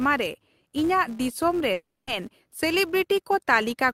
ᱨᱮ ᱤᱧᱟᱹᱜ ᱫᱤᱥᱚᱢ ᱨᱮ ᱛᱟᱦᱮᱱ ᱥᱮᱞᱤᱵᱨᱤᱴᱤ ᱠᱚ ᱛᱟᱹᱞᱤᱠᱟ